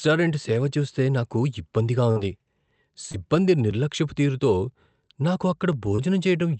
restaurant సేవ చూస్తే నాకు ఇబ్బందిగా ఉంది, సిబ్బంది నిర్లక్ష్యపు తీరుతో నాకు అక్కడ భోజనం చేయటం